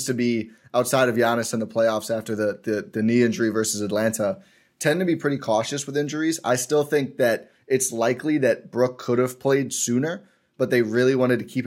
to be outside of Giannis in the playoffs after the, the, the knee injury versus Atlanta tend to be pretty cautious with injuries. I still think that it's likely that Brook could have played sooner, but they really wanted to keep